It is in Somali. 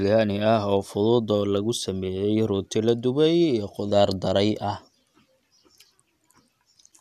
talyaani ah oo fudud oo lagu sameeyay rooti la dubay iyo khudaar daray ah.